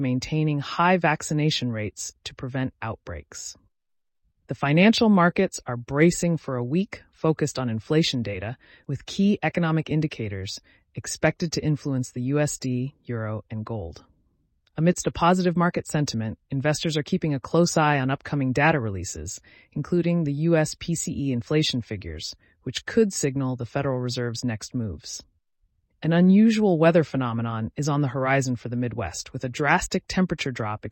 maintaining high vaccination rates to prevent outbreaks. The financial markets are bracing for a week focused on inflation data, with key economic indicators expected to influence the USD, euro, and gold. Amidst a positive market sentiment, investors are keeping a close eye on upcoming data releases, including the US PCE inflation figures, which could signal the Federal Reserve's next moves. An unusual weather phenomenon is on the horizon for the Midwest, with a drastic temperature drop